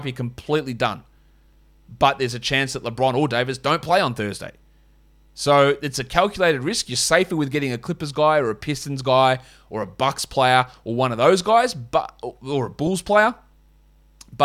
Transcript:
be completely done but there's a chance that LeBron or Davis don't play on Thursday. So it's a calculated risk. You're safer with getting a Clippers guy or a Pistons guy or a Bucks player or one of those guys, but or a Bulls player.